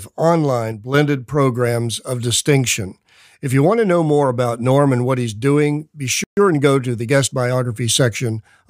online blended programs of distinction. If you want to know more about Norm and what he's doing, be sure and go to the guest biography section